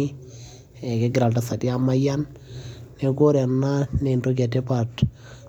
kegira iltasati aamayian, neeku ore ena naa entoki etipat,